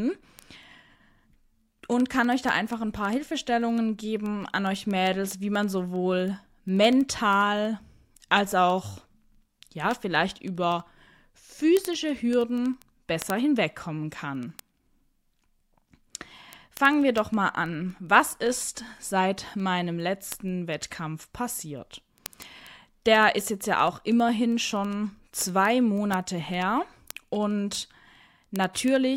und kann euch da einfach ein paar Hilfestellungen geben an euch Mädels, wie man sowohl mental als auch ja, vielleicht über physische Hürden besser hinwegkommen kann. Fangen wir doch mal an. Was ist seit meinem letzten Wettkampf passiert? Der ist jetzt ja auch immerhin schon zwei Monate her. Und natürlich